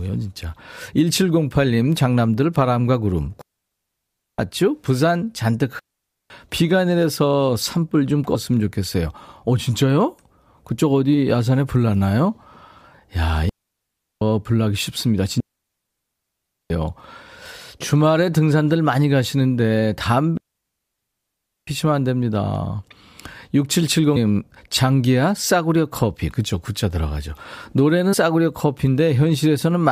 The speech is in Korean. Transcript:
진짜. 1708님 장남들 바람과 구름 맞죠? 부산 잔뜩 비가 내려서 산불 좀 꺼졌으면 좋겠어요. 어 진짜요? 그쪽 어디 야산에 불났나요? 야, 이 불나기 쉽습니다. 진짜 돼요. 주말에 등산들 많이 가시는데 담배 피시면 안 됩니다. 6770님, 장기야, 싸구려 커피. 그쵸, 구자 들어가죠. 노래는 싸구려 커피인데, 현실에서는